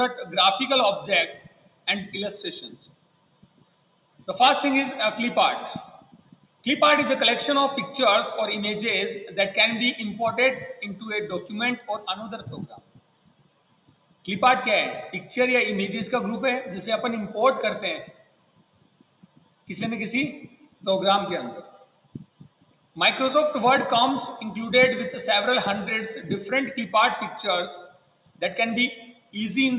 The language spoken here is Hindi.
graphical object and illustrations. The first thing is a clip art. Clip art is a collection of pictures or images that can be imported into a document or another program. Clip art क्या है पिक्चर या इमेजेस का ग्रुप है जिसे अपन इंपोर्ट करते हैं किसी न किसी प्रोग्राम के अंदर Microsoft Word comes included with several hundreds different की part pictures that can be easy